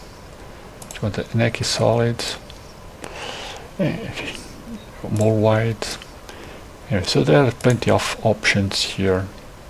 you want the neck is solid eh, more white Anyway, so there are plenty of options here